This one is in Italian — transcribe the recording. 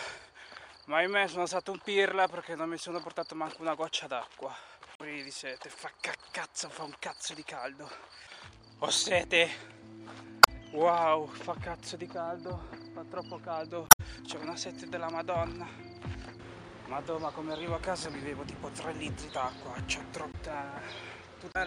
ma ahimè sono stato un pirla perché non mi sono portato manco una goccia d'acqua morire di sete fa cazzo fa un cazzo di caldo ho sete wow fa cazzo di caldo fa troppo caldo c'è una sete della madonna madonna come arrivo a casa mi bevo tipo 3 litri d'acqua c'ho troppa puttana tutto bello